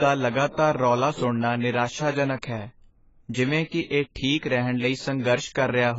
ਦਾ ਲਗਾਤਾਰ ਰੌਲਾ ਸੁਣਨਾ ਨਿਰਾਸ਼ਾਜਨਕ ਹੈ, ਜਿਵੇਂ ਕਿ ਇਹ ਠੀਕ ਰਹਿਣ ਲਈ ਸੰਘਰਸ਼ ਕਰ ਰਿਹਾ